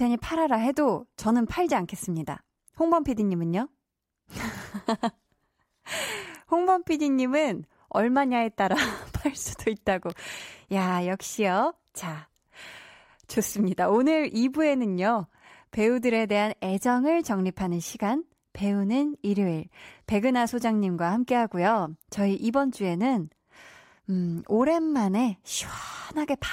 테니 팔아라 해도 저는 팔지 않겠습니다. 홍범 PD님은요? 홍범 PD님은 얼마냐에 따라 팔 수도 있다고. 야, 역시요. 자, 좋습니다. 오늘 2부에는요, 배우들에 대한 애정을 정립하는 시간, 배우는 일요일, 백은하 소장님과 함께 하고요. 저희 이번 주에는, 음, 오랜만에 시원하게